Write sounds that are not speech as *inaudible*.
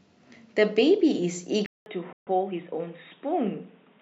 *noise* the baby is eager to hold his own spoon